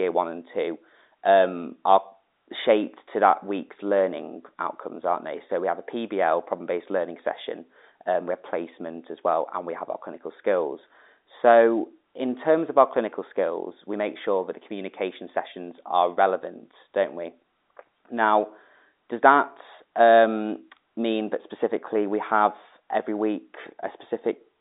year one and two, um, are shaped to that week's learning outcomes, aren't they? So we have a PBL, problem based learning session, um, we have placement as well, and we have our clinical skills. So, in terms of our clinical skills, we make sure that the communication sessions are relevant, don't we? Now, does that um, mean that specifically we have every week a specific